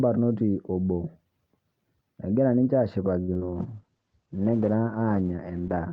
olbaarnoti oboo. Egiraa ninchee ashipakino negira anyaa endaa.